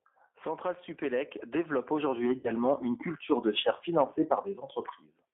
CentraleSupélec développe aujourd'hui également une culture de chaires financées par des entreprises.